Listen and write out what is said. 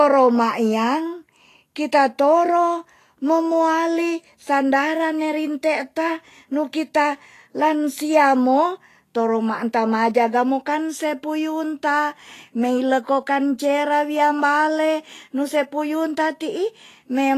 Toro ma ian kita toro no moali sandaran ne rinte ta nu kita lansia mo toro man ta ma jaga mokan se puyun ta meila kokan cera wia mbale nuse puyun ta tii